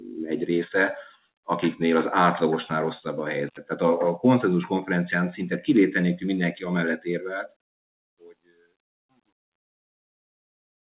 egy része, akiknél az átlagosnál rosszabb a helyzet. Tehát a, a konszenzus konferencián szinte kivétel nélkül mindenki amellett érvelt, hogy szúrjuk meg, műtessük meg, mindegy, hogy